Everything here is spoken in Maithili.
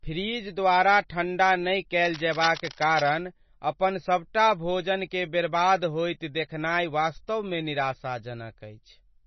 फ्रिज द्वारा ठण्डा नहि कएल जएबाक कारण अपन सबटा भोजनकेँ बर्बाद होइत देखनाइ वास्तवमे निराशाजनक अछि।